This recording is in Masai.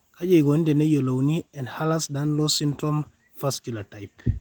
Kaji eikoni teneyiolouni Ehlers Danlos syndrome, vascular type?